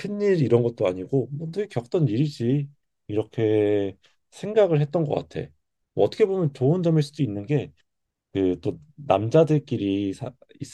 큰일 이런 것도 아니고 뭐 늘 겪던 일이지 이렇게 생각을 했던 것 같아. 뭐 어떻게 보면 좋은 점일 수도 있는 게 그 또 남자들끼리 사, 있을